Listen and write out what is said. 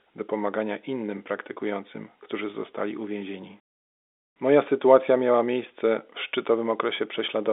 do pomagania innym praktykującym, którzy zostali uwięzieni. Moja sytuacja miała miejsce w szczytowym okresie prześladowań.